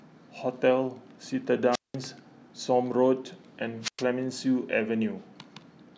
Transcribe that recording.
Hotel Citadines Somme Road and Clemenceau Avenue